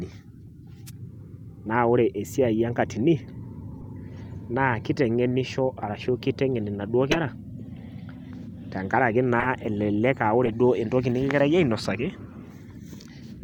Naa ore esiai enkatini naa kiteng'enisho arashu keiteng'en inaduo kera tengaraki naa elelek aaore duo entoki nikigirai ainosaki